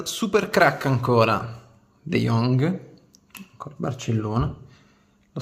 super crack ancora. De Jong, ancora Barcellona. Lo